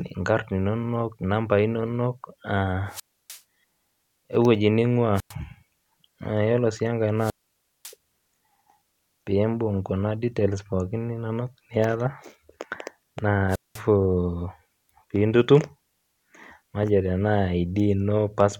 inkarn inonok, nambai inonok oo eweji ning'uaa, naa ore sii enkae piimbung' kuna details pookin inonok nieta naa alafuu piintutum matejo tenaa ID[cs[ ino, passport